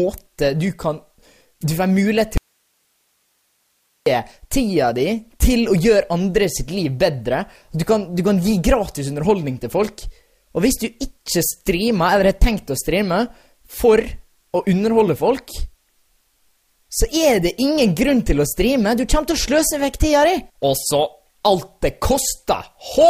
måte du kan du får mulighet tida di til å gjøre andre sitt liv bedre. Du kan, du kan gi gratis underholdning til folk. Og hvis du ikke streamer, eller har tenkt å streame, for å underholde folk, så er det ingen grunn til å streame. Du kommer til å sløse vekk tida di. Og så alt det koster. Hå!